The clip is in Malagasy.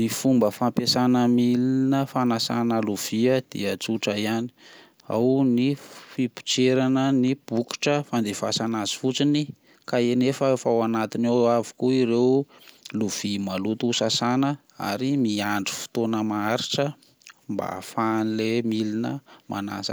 fomba fampiasana milina fanasana lovia dia tsotra ihany, ao ny fipotserana bokotra fandefasana azy fotsiny ka ny- efa efa ao anatiny ao avokoa ireo lovia maloto sasana ary miandry fotoana maharitra mba ahafahany le milina manasa